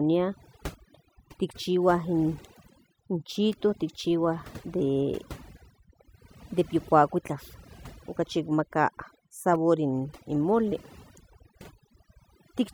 tic chihua in chito tic chihua de pio cuacuitlaxtl ocachic maca sabor in moli tic